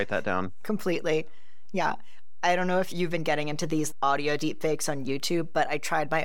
Write that down. Completely. Yeah. I don't know if you've been getting into these audio deepfakes on YouTube, but I tried my